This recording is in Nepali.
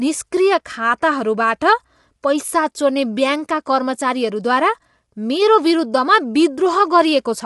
निष्क्रिय खाताहरूबाट पैसा चोर्ने ब्याङ्कका कर्मचारीहरूद्वारा मेरो विरुद्धमा विद्रोह गरिएको छ।